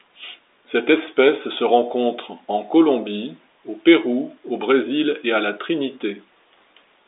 Cette espèce se rencontre en Colombie, au Pérou, au Brésil et à la Trinité.